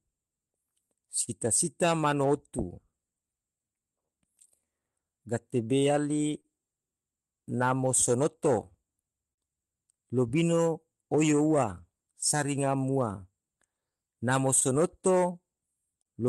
sita sita mano otu gabe be yali namo sonoto lobino oyo ua sari ngam ua namo sonoto